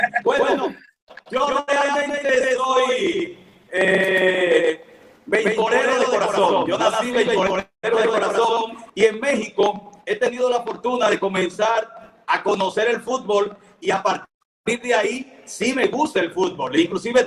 bueno, yo realmente soy eh, de corazón. Yo nací beisbolero de corazón y en México he tenido la fortuna de comenzar a conocer el fútbol y a partir de ahí sí me gusta el fútbol. Inclusive